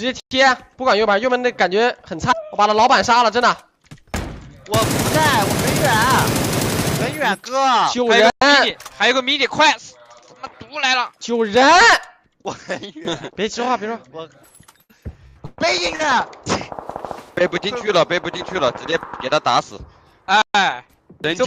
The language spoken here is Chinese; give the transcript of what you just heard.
接贴？不管右边右边那感觉很菜，我把他老板杀了真的。我不在我很远很远哥，救人，还有个迷还有个迷你快，他妈毒来了，救人。我，别说话，别说，我，给我背进去，背不进去了，背不进去了，直接给他打死，哎，人进